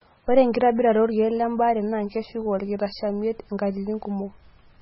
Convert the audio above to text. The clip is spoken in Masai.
Ore enkitobirata olkeek le baare naa keshuku olkishamiet nkatitin kumok.